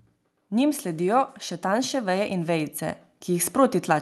Njim sledijo še tanjše veje in vejice, ki jih sproti tlačimo.